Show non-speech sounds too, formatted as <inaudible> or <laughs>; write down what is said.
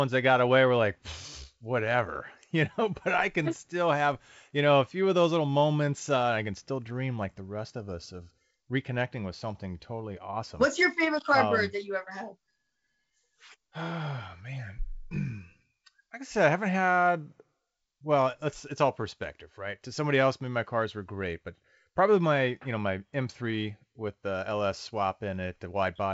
ones that got away were like, whatever, <laughs> you know, but I can still have, you know, a few of those little moments. Uh, I can still dream like the rest of us of reconnecting with something totally awesome. What's your favorite car um, bird that you ever had? <sighs> Oh, man. <clears throat> like I said, I haven't had, well, it's, it's all perspective, right? To somebody else, maybe my cars were great, but probably my you know my M3 with the LS swap in it, the wide